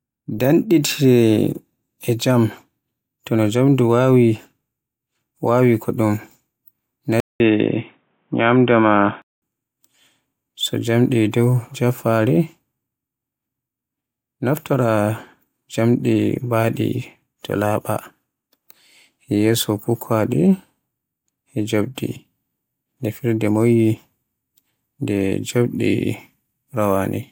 tanɗitine e jam to no njamdu waawi waawi ko ɗum. Naatnude ñyamde maa, soo njamdi dow jamfaare, naftora njamdi mbaddi to labaa, Yeeso cookude e joɓdi, Ndeefita moƴƴi nde njoɓdi rawaani.